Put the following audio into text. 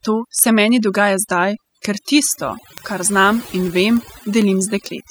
to se meni dogaja zdaj, ker tisto, kar znam in vem, delim z dekleti.